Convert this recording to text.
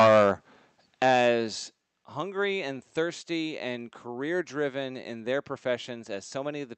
are as hungry and thirsty and career driven in their professions as so many of the